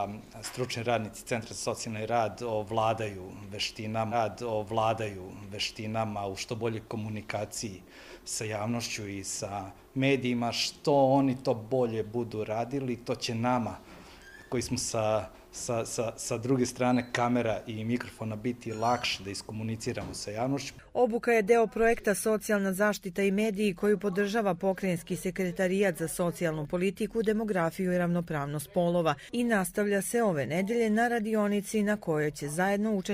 stručni radnici Centra za socijalni rad ovladaju veštinama u što bolje komunikaciji sa javnošću i sa medijima, što oni to bolje budu radili, to će nama koji smo sa, sa, sa, sa druge strane kamera i mikrofona biti lakše da iskomuniciramo sa javnošćom. Obuka je deo projekta Socijalna zaštita i mediji koju podržava Pokrenjski sekretarijat za socijalnu politiku, demografiju i ravnopravnost polova i nastavlja se ove nedelje na radionici na kojoj će zajedno